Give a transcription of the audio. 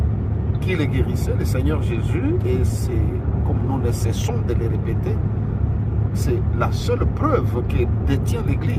Qui les guérissait Le Seigneur Jésus. Et c'est, comme nous ne cessons de les répéter, c'est la seule preuve que détient l'Église